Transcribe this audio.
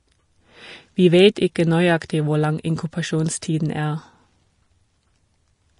- Vi vet ikke nøyaktig hvor lang inkubasjonstiden er.